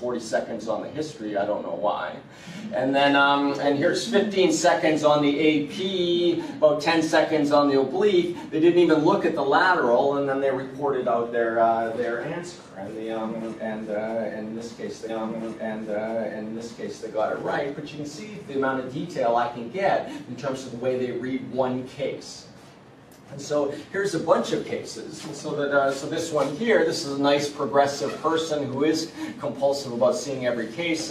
40 seconds on the history. I don't know why. And then um, and here's 15 seconds on the AP, about 10 seconds on the oblique. They didn't even look at the lateral, and then they reported out their uh, their answer. And the um, and, uh, and in this case, they got it right. But you can see the amount of detail I can get in terms of the way they read one case. And so here's a bunch of cases. so that uh, so this one here, this is a nice progressive person who is compulsive about seeing every case,